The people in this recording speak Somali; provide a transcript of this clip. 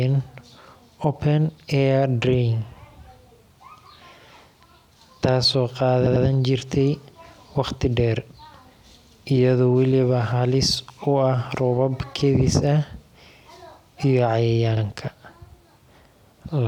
open-air drying taasoo qaadan jirtay waqti dheer, iyadoo weliba halis u ah roobab kedis ah iyo cayayaanka.